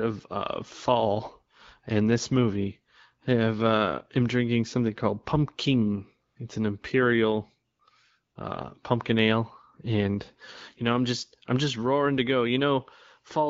of uh, fall and this movie, have uh, am drinking something called pumpkin. It's an imperial uh, pumpkin ale and you know i'm just i'm just roaring to go you know fall's